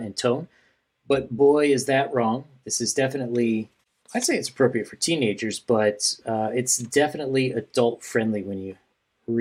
in tone. But boy, is that wrong. This is definitely, I'd say it's appropriate for teenagers, but uh, it's definitely adult friendly when you read